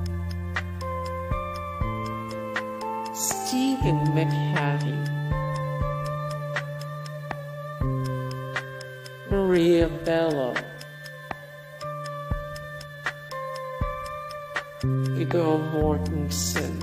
Stephen McHattie. Maria Bello. Viggo Mortensen.